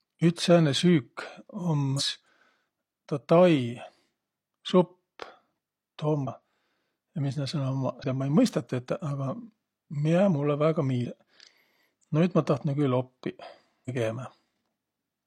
Üts sääne süük um taa Tai supp, Tom mis nä sääl ummaq midä ma ei mõistaq tetäq, agaq miä mullõ väega miildüseq. Noid ma tahtnuq külh oppiq tegemä.